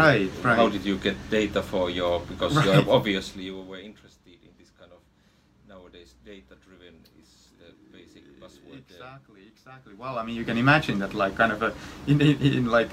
right, right. How did you get data for your? Because right. obviously you were interested in this kind of nowadays data-driven is the basic buzzword. Exactly, there. exactly. Well, I mean, you can imagine that, like, kind of a, in, in, in like